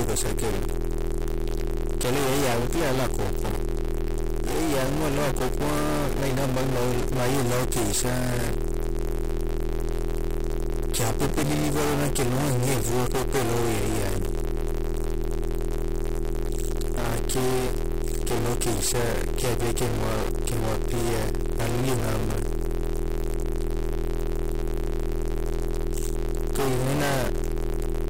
keukaisa kelao kelao eai eague kai lai alao akoko eai eagu kai lai alao akoko aga, lau inau amau nia- niai elao keisa aga keapepe lilifuelogaina kelogo aga egea efua kai ela eague ake kelao kesia keafia kegoapia aloi egama. Kai gaina.